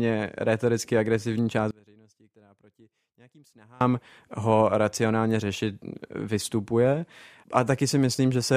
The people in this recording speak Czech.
retoricky agresivní část veřejnosti, která proti nějakým snahám ho racionálně řešit eh, vystupuje. A taky si myslím, že se